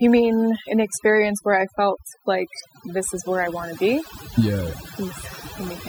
you mean an experience where i felt like this is where i want to be yeah, yeah. oof let me